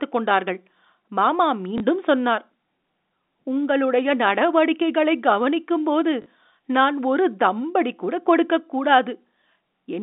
கொண்டார்கள் மாமா மீண்டும் சொன்னார் உங்களுடைய நடவடிக்கைகளை கவனிக்கும்போது நான் ஒரு தம்படி கூட கொடுக்கக்கூடாது